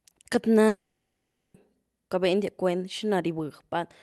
Queity nandya, queit véndya cuend xynah riobëh pa’ny.